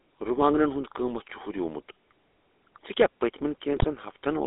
روانٛگنن ہنٛد قیمت چھ ہریومت؟ ژٕ کیاہ پٔتۍ مین کینٛژن ہفتن